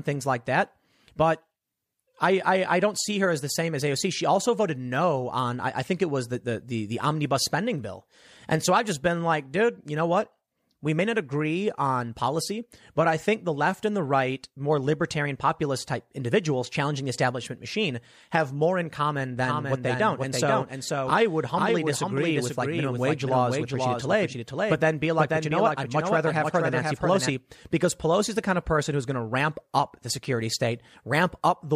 things like that. But I, I, I, don't see her as the same as AOC. She also voted no on I, I think it was the, the, the the omnibus spending bill, and so I've just been like, dude, you know what? We may not agree on policy, but I think the left and the right, more libertarian populist type individuals challenging the establishment machine have more in common than what they don't. And so I would humbly disagree with like minimum wage laws with Rashida Tlaib but then be like, but you know what? I'd much rather have her than Nancy Pelosi because Pelosi's the kind of person who's going to ramp up the security state, ramp up the